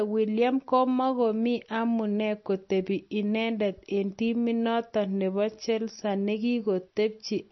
Willian komukomi amune kotepi inendet eng' timit notok nebo chelsea ngotkokotepche